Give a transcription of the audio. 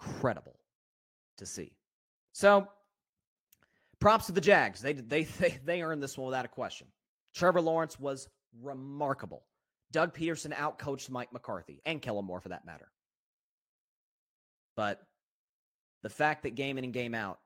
incredible to see. So, props to the Jags. They they they, they earned this one without a question. Trevor Lawrence was remarkable. Doug Pederson outcoached Mike McCarthy and Kellen Moore for that matter. But the fact that game in and game out,